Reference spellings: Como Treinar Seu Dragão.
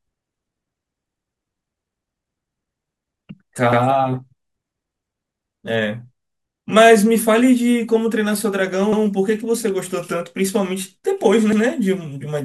Tá, é. Mas me fale de Como Treinar Seu Dragão, por que que você gostou tanto, principalmente depois, né, de, um- de uma